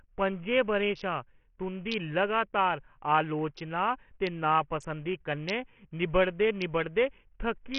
पं'जी बʼरें शा तुंʼदी लगातार अलोचना ते नापंसदी कन्नै निब्बड़दे-निब्बड़दे थक्की